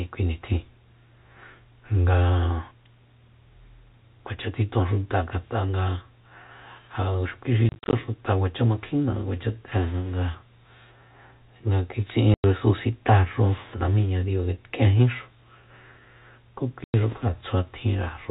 kui nitjin nga kuacha tsiton xuta ngat'a nga ja kui xi tsú xuta kuacha makjina kuacha t'éna nga kitsi'in resusitaxu namiña diu k'ienjíxu ku kuixukjua tsjuatjinre